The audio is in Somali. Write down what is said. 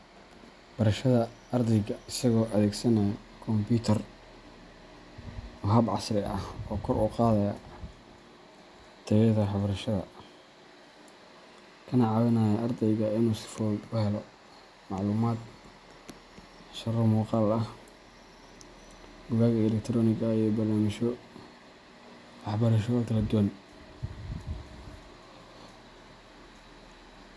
barashada ardayga isagoo adeegsanaya kombiyuutar waa hab casri ah oo kor u qaadaya tayada waxbarashada, kana caawinaya ardayga inuu si fudud u helo macluumaad, casharro muuqaal ah, buugaag elektaroonik ah, iyo barnaamijyo waxbarasho